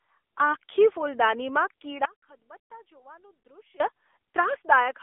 આખી ફૂલદાનીમાં કીડા ત્રાસદાયક